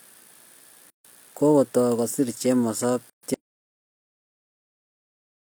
Kokotau kosir Chemosop Kiptaiyat.